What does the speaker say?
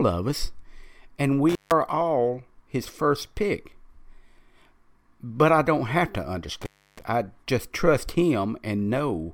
of us, and we are all His first pick but I don't have to understand I just trust him and know